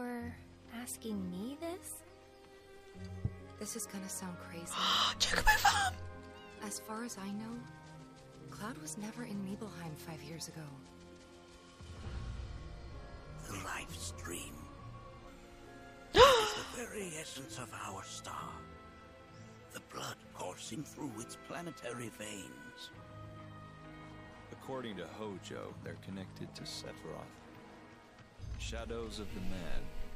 you're asking me this? This is gonna sound crazy. Check my phone! As far as I know, Cloud was never in Nibelheim five years ago. The live stream essence of our star. The blood coursing through its planetary veins. According to Hojo, they're connected to Sephiroth. Shadows of the Man,